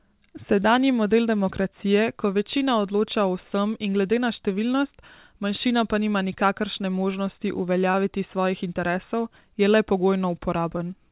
Sedanji model demokracije, ko večina odloča o vsem in glede na številnost, manjšina pa nima nikakršne možnosti uveljaviti svojih interesov, je le pogojno uporaben.